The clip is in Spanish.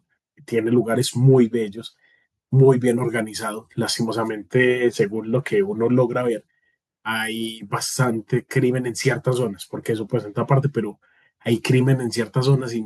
tiene lugares muy bellos, muy bien organizado, lastimosamente, según lo que uno logra ver hay bastante crimen en ciertas zonas, porque eso pues en otra parte, pero hay crimen en ciertas zonas y